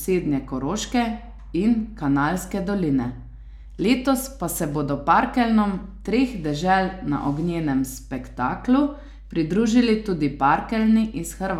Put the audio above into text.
sosednje Koroške in Kanalske doline, letos pa se bodo parkeljnom treh dežel na Ognjenem spektaklu pridružili tudi parkeljni iz